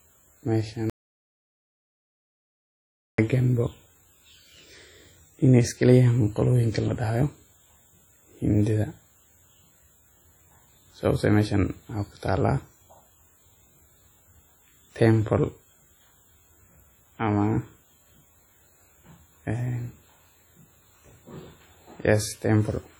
meeshaan gobtaan -bo in ay iska leeyihiin qoloyinkaan la yiraahdo Hindida Sababta ah: meeshaan maxay ku taallaa Tembele af